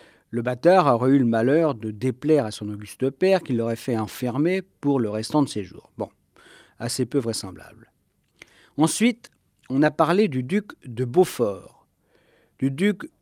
Le bâtard aurait eu le malheur de déplaire à son auguste père qui l'aurait fait enfermer pour le restant de ses jours. Bon, assez peu vraisemblable. Ensuite, on a parlé du duc de Beaufort, du duc